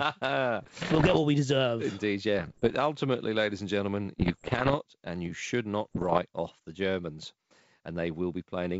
we'll get what we deserve. Indeed, yeah. But ultimately, ladies and gentlemen, you cannot and you should not write off the Germans. And they will be playing